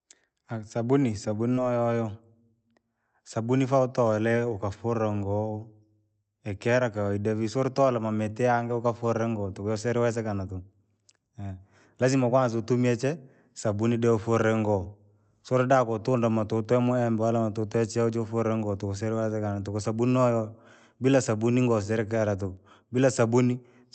sabuni, sabuni noyoyo, sabuni faa utole ukafura ngoo, ikera kawaida visole tola mamiteanga ukafula ngoo tuku usiliwezekana tuku. Lazima kwanza utumie che sabuni de ufule ngoo, solida kutunda matuta maembe wala tuteja jofula ngoo tosiliwezekana tuku sabuni noyo. Bila sabuni ngolo zilikera tuku, bila sabuni